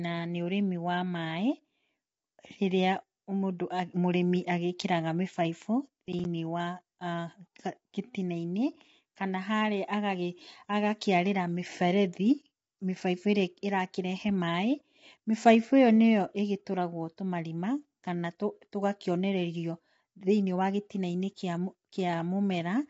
na nĩ ũrimi wa maĩ ũrĩa mũrĩmi agĩkĩraga mĩbaibũ thĩiniĩ wa gĩtinainĩ kana harĩa agakĩarĩra mĩberethi mĩbaibũ ĩrĩa ĩrakĩrehe maĩ. Mĩbaibũ ĩyo nĩo ĩgĩtũragwo tũmarima tũgakĩonererio thĩiniĩ wa gĩtina -inĩ kĩa mũmera